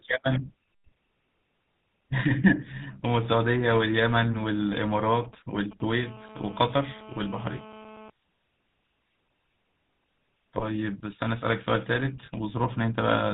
واليمن هم السعودية واليمن والامارات والكويت وقطر والبحرين طيب استنى اسألك سؤال ثالث وظروفنا انت بقى